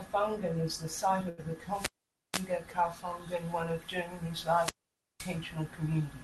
Niederkaufungen is the site of the Niederkaufungen, one of Germany's intentional communities.